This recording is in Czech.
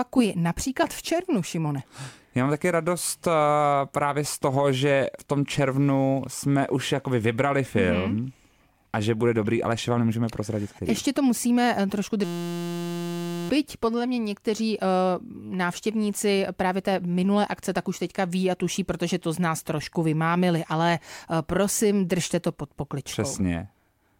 zopakuji, například v červnu, Šimone. Já mám taky radost právě z toho, že v tom červnu jsme už jakoby vybrali film. Mm-hmm a že bude dobrý, ale ještě vám nemůžeme prozradit. Který. Ještě to musíme eh, trošku držet byť podle mě někteří uh, návštěvníci právě té minulé akce tak už teďka ví a tuší, protože to z nás trošku vymámili, ale uh, prosím, držte to pod pokličkou. Přesně.